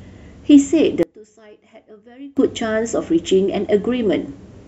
he said the two side had a very good chance of reaching an agreement